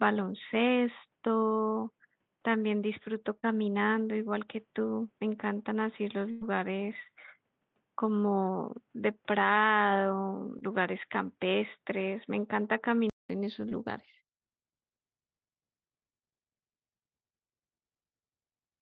baloncesto. También disfruto caminando, igual que tú. Me encantan así los lugares como de prado, lugares campestres. Me encanta caminar en esos lugares.